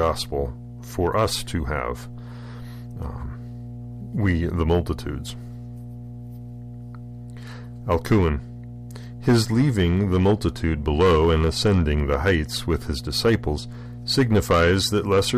gospel for us to have, um, we the multitudes. Alcuin, his leaving the multitude below and ascending the heights with his disciples signifies that lesser